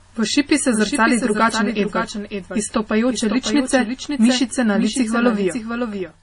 V šipi se zrcali drugačen Edvard, izstopajoče ličnice, mišice na licih valovijo.